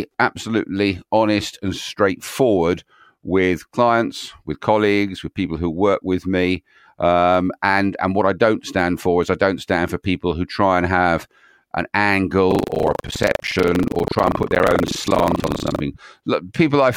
absolutely honest and straightforward with clients, with colleagues, with people who work with me. Um, and and what I don't stand for is I don't stand for people who try and have an angle or a perception or try and put their own slant on something. Look, people I